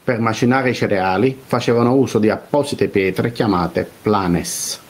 Per macinare i cereali facevano uso di apposite pietre chiamate "planes".